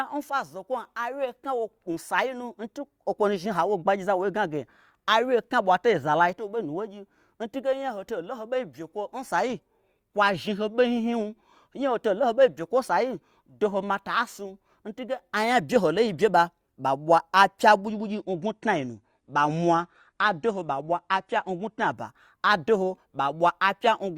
n fwa zokwom awye dna n sai nu okwonu zhni hawo gbagyiza wai gnage awye kna ɓwatei n zalai nu to woi ɓenu woi gyim, ntunge nyaho teilo n hoɓei bye kwo n sai kwa zhniho ɓe hnihnim nyaho teilo nho ɓei bye kwo n sai doho mata sim. Ntun ge anya bye holo n yi bye ɓa'a ɓwa apya ɓugyibugyi n gnwu tnai nu ba mwa adoho ɓa ɓwa apya n gnwu tnaba adoho ɓa ɓwa apya n